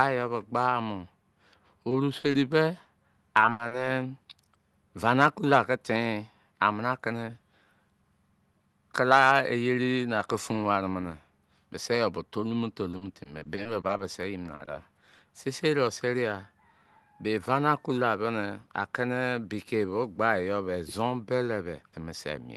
gba mo oru seri me amene vanacular ke ten amene a kene kala iye re ne a ke fun ware mu mene mise yo be tolumu tolomu timi ben bo ba seisei de seriai bone ake ne beke yo gbe yo be izon bele keme se